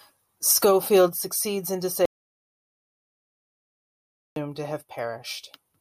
Schofield succeeds in disabling presumed to have perished.